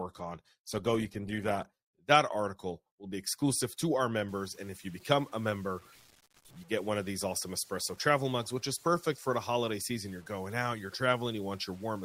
work on. So go, you can do that. That article will be exclusive to our members, and if you become a member you get one of these awesome espresso travel mugs, which is perfect for the holiday season. You're going out, you're traveling, you want your warm